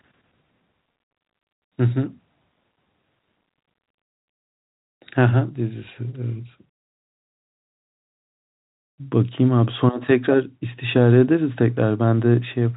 Hı hı. Haha, dizisi. Evet. Bakayım abi sonra tekrar istişare ederiz tekrar. Ben de şey